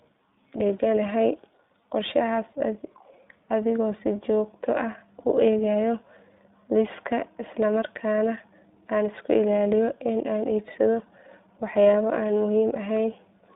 dhegganahay qorshahaas adigoo si joogto ah u eegaya liiska isla markaana aan iska ilaaliyo in aan iibsado waxyaabo aan muhiim ahayn